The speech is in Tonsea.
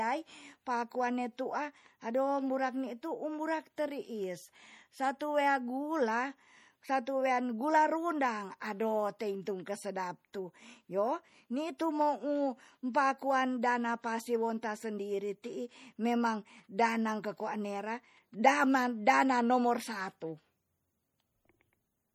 yai pa koa netu a ado um burak nitu um burak teriis satu wea gula. satu wean gula runda ng ado teintung kesedap tu yo nitu mou mpakuan dana pa siwon ta sendiri tii memang danang kekoa nera dama dana nomor satu